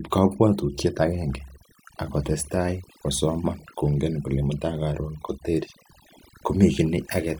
kokwoutiet agenge ak kotestaa kosoman kongen kole mutai koron koter komi kit